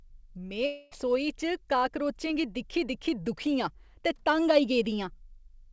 में रसौई च काक्रोचें गी दिक्खी दिक्खी दुखी आं ते तंग आई गेदी आं।